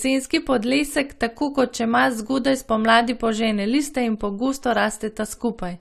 Jesenski podlesek tako kot čemaž zgodaj spomladi požene liste in pogosto rasteta skupaj.